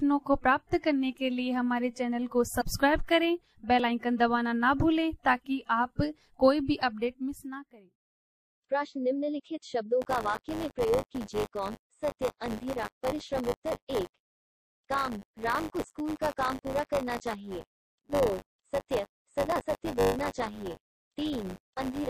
को प्राप्त करने के लिए हमारे चैनल को सब्सक्राइब करें बेल आइकन दबाना ना भूलें ताकि आप कोई भी अपडेट मिस ना करें प्रश्न निम्नलिखित शब्दों का वाक्य में प्रयोग कीजिए कॉम सत्य अंधेरा परिश्रम उत्तर एक काम राम को स्कूल का काम पूरा करना चाहिए दो सत्य सदा सत्य बोलना चाहिए तीन अंधेरा